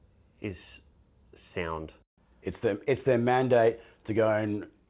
is sound. It's their, it's their mandate to go in